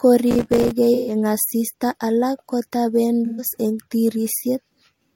koribegei eng asista alak kotabendos eng tirisyet